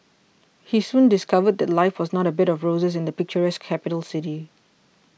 he soon discovered that life was not a bed of roses in the picturesque capital city